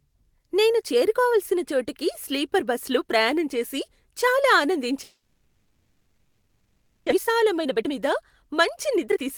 నేను చేరుకోవల్సిన చోటుకి స్లీపర్ బస్సులో ప్రయాణం చేసి చాలా ఆనందించాను, విశాలమైన బెడ్డు మీద మంచి నిద్ర